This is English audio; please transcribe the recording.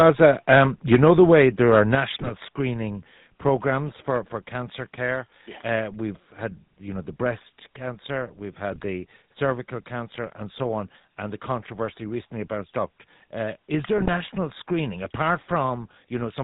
Raza, um, you know the way there are national screening programs for, for cancer care. Yes. Uh, we've had, you know, the breast cancer, we've had the cervical cancer, and so on, and the controversy recently about stopped. Uh, is there national screening apart from, you know,